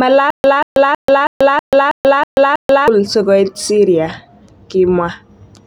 Malasima sikoit Syria",kimwa.